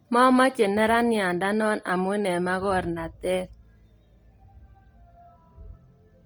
Momoche neraniat ndonon amun en makornatet.